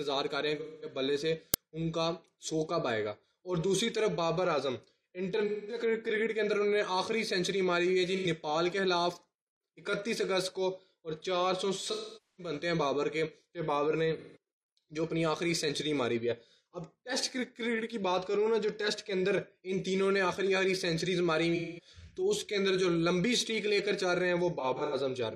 इंतज़ार कर रहे हैं बल्ले से उनका सो कब आएगा और दूसरी तरफ बाबर आजम इंटरनेशनल क्रिकेट के अंदर उन्होंने आखिरी सेंचुरी मारी हुई है जी नेपाल के खिलाफ इकतीस अगस्त को और चार सौ बनते हैं बाबर के कि बाबर ने जो अपनी आखिरी सेंचुरी मारी हुई है अब टेस्ट क्रिकेट की बात करूँ ना जो टेस्ट के अंदर इन तीनों ने आखिरी आखिरी सेंचुरीज मारी तो उसके अंदर जो लंबी स्टीक लेकर चल रहे हैं वो बाबर आजम चल